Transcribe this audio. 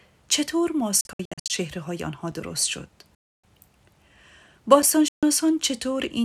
چطور ماسکایی از چهره های آنها درست شد؟ باستانشناسان چطور این